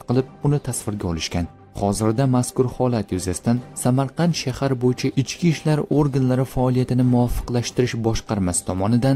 qilib uni tasvirga olishgan hozirda mazkur holat yuzasidan samarqand shahar bo'yicha ichki ishlar organlari faoliyatini muvofiqlashtirish boshqarmasi tomonidan